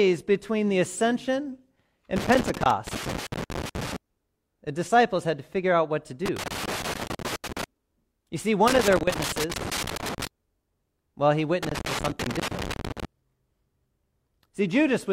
days between the ascension and Pentecost, the disciples had to figure out what to do. You see, one of their witnesses, well, he witnessed to something different. See, Judas